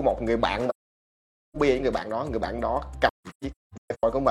một người bạn bia với người bạn đó người bạn đó cầm chiếc bê phôi của mình